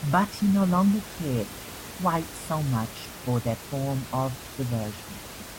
But he no longer cared quite so much for that form of diversion.